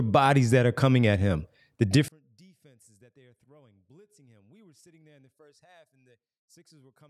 bodies that are coming at him, the different defenses that they are throwing, blitzing him. We were sitting there in the first half, and the Sixers were coming